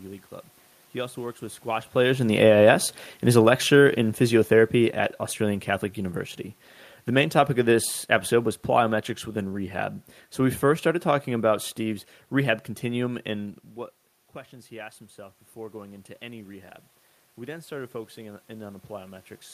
League Club. He also works with squash players in the AIS and is a lecturer in physiotherapy at Australian Catholic University. The main topic of this episode was plyometrics within rehab. So we first started talking about Steve's rehab continuum and what questions he asked himself before going into any rehab. We then started focusing in on the plyometrics, starting